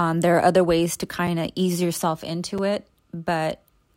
Um, there are other ways to kind of ease yourself into it. But